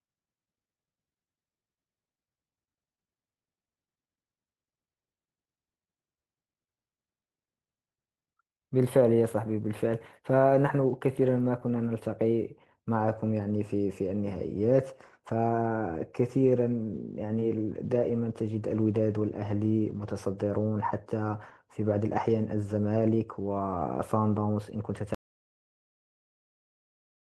بالفعل يا صاحبي بالفعل فنحن كثيرا ما كنا نلتقي معكم يعني في في النهائيات فكثيرا يعني دائما تجد الوداد والأهلي متصدرون حتى في بعض الأحيان الزمالك وصن داونز إن كنت